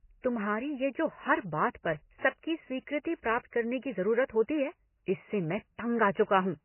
तुम्हारी ये जो हर बात पर सबकी स्वीकृति प्राप्त करने की जरूरत होती है, इससे मैं तंग आ चुका हूँ।